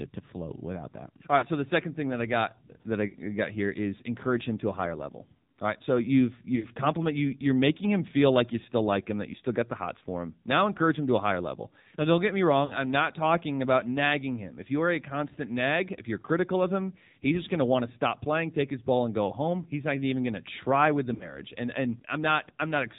to float without that all right so the second thing that i got that i got here is encourage him to a higher level all right, so you've you've compliment you you're making him feel like you still like him, that you still got the hots for him. Now encourage him to a higher level. Now don't get me wrong, I'm not talking about nagging him. If you are a constant nag, if you're critical of him, he's just going to want to stop playing, take his ball and go home. He's not even going to try with the marriage. And and I'm not I'm not